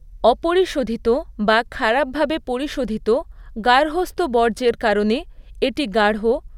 অপরিশোধিত বা খারাপভাবে পরিশোধিত গার্হস্থ্য বর্জ্যের কারণে এটি গাঢ়,